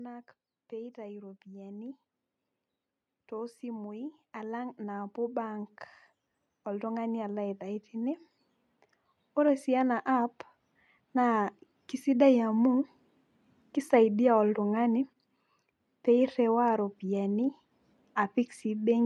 pee eitayu iropiyiani, too simui alang inaapuo bank oltungani alo aitayu teine, ore sii ena app naa kisidai amu, kisaidia oltungani pee iriwaa iropiyiani, apik sii benki